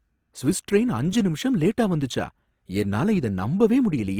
Swiss train அஞ்சு நிமிஷம் லேட்டா வந்துச்சா, என்னால இத நம்பவே முடியலயே